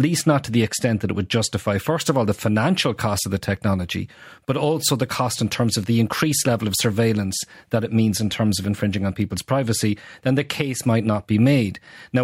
least not to the extent that it would justify, first of all, the financial cost of the technology, but also the cost in terms of the increased level of surveillance that it means in terms of infringing on people's privacy, then the case might not be made. Now,